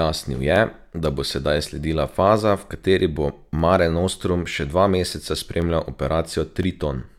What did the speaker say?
Pojasnil je, da bo sedaj sledila faza, v kateri bo Mare Nostrum še dva meseca spremljal operacijo Triton.